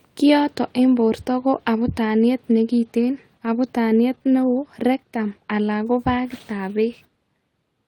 Kioto eng' borto ko aabutaniet nekiten, abutaniet neoo, rectum ala ko baakit ab beek